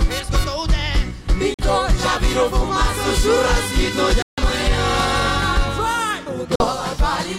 escutou o dé. Pintou, já virou fumaça, o churrasquito de amanhã. O dólar vale